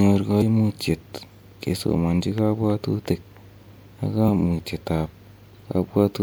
koimutietab kesomonchi kobwotutik ak koumutitab kobwotutik